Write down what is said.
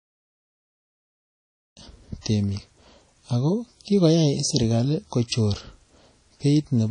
minutik ii chemine temik ako kikoyay serkali kochor beit nebo